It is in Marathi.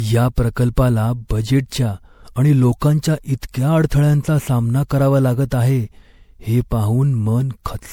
या प्रकल्पाला बजेटच्या आणि लोकांच्या इतक्या अडथळ्यांचा सामना करावा लागत आहे हे पाहून मन खचतंय.